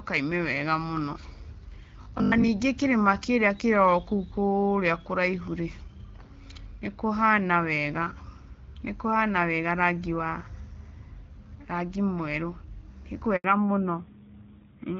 kaime wega mũno. Ona ningĩ kĩrĩma kĩrĩa kĩrĩ o kũrĩa kũraihu rĩ, nĩ kũhana wega, nĩ kũhana wega rangi, wa rangi mwerũ , nĩ kwega mũno